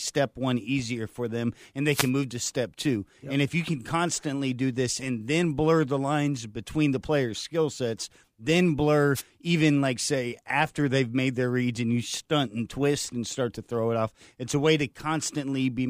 step one easier for them and they can move to step two. Yep. And if you can constantly do this and then blur the lines between the players' skill sets, then blur even like say after they've made their reads and you stunt and twist and start to throw it off it's a way to constantly be